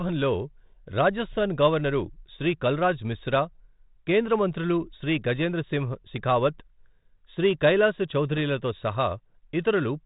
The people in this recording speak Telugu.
రాజస్థాన్ గవర్నరు శ్రీ కల్రాజ్ మిశ్ర, కేంద్ర మంత్రులు శ్రీ గజేంద్ర సింహ్ శెఖావత్, శ్రీ కైలాస్ చౌదరీలతో సహా ఇతరులు